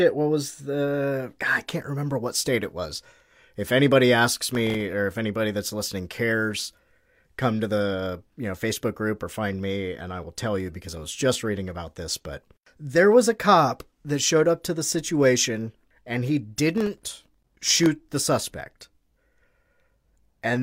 What was the? God, I can't remember what state it was. If anybody asks me, or if anybody that's listening cares, come to the you know Facebook group or find me, and I will tell you because I was just reading about this. But there was a cop that showed up to the situation, and he didn't shoot the suspect. And